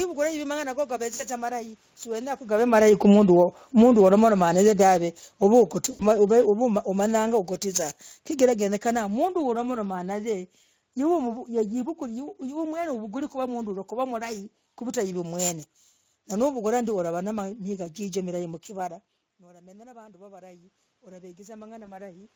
Naivugalah. manganagogo. gavezavuzaa. marai. suwenyakhoo. kavez malai kwimnduu umanay, dahvee. umanyanga. ogotiziah, chigirah, genyekana mnduu humolomanaye, hiveemwenee. huvugulenilaikuvitahiveemwene. no! Vugulah, ndioo uvanamigaa. marahi mwikivalah. hulavaiginzaa vanduu vulai